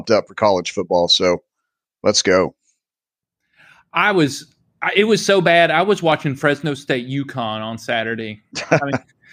up for college football. So let's go. I was it was so bad. I was watching Fresno State UConn on Saturday. I